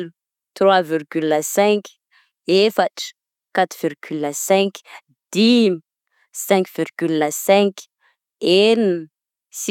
trois virgule cinq, efatra, quatre virgule cinq, dimy, cinq virgule cinq, enina, six